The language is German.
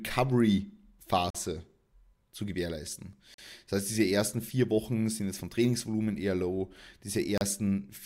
Recovery-Phase zu gewährleisten. Das heißt, diese ersten vier Wochen sind jetzt vom Trainingsvolumen eher low. Diese ersten